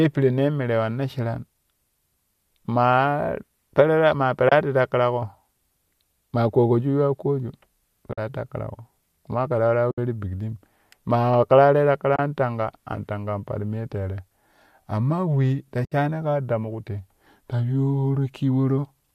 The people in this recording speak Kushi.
pirennee meneu wannan sheraan maa perereman peraro ti ta ƙuraƙo maa ƙogoju yuwai ƙoju peerat ta ƙuraƙo kuma kɛ ta waraa weeru bikliim maa wa ƙeraroi ti ƙiro an tanga, an tangan pal miyen tere amma wee ta shani ka damuk te ta yuuru kiworo